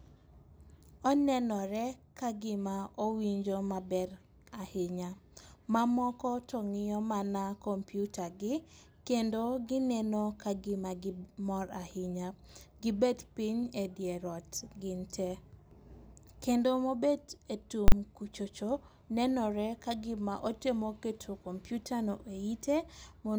onenore ka gima owinjo maber ahinya. Mamoko to ng'iyo mana komputa gi kendo gineno ka gima gimor ahinya . Gibet piny e dier ot gin tee kendo mobet e tung' kucho cho nenore ka gima otemo keto komputa no e ite mondo